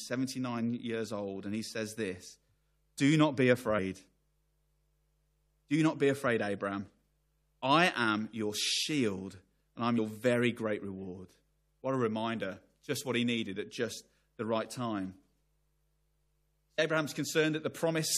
79 years old and he says this Do not be afraid. Do not be afraid, Abraham. I am your shield and I'm your very great reward. What a reminder. Just what he needed at just the right time. Abraham's concerned that the promise